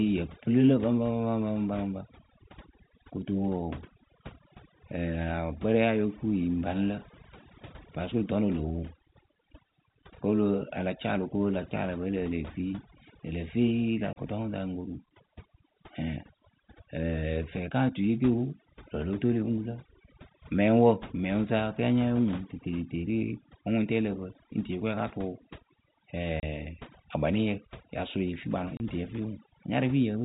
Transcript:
yǝ pɨlɨ baŋpa baŋpa baŋpa kɨto wɔɔ ɛɛ akpɛrɛ ye ya yóo fuu yǝ ŋ panɨ lǝ parceque dɔŋrǝwe yoo poŋ. Kǝ́ a la caa o lo ko wǝ́ a la caa ǝ lǝ pǝ e leh fii lä kɨtɔŋkǝ sa o ŋ koru. Ɛ fɛɛkaŋotui ke o pɨ loo lóo toolui pɨ ŋ ku lǝ. Mɛŋwǝ. mɛŋwǝ sa kɨ ya nya nyo ŋuŋ tete ree, wǝ́ ŋʊŋtɛ lǝ pǝ yǝ ŋ tɨ lo ko la ka tʊʊ wǝ akpanɨyǝ ya sʊ ye fii kpanɨwe yǝ ŋ tɨ yǝ fɨ lo ŋuŋ. Anyarɨpi yǝǝwe.